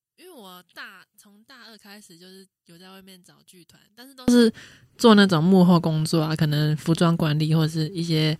因为我大从大二开始就是有在外面找剧团，但是都是做那种幕后工作啊，可能服装管理或者是一些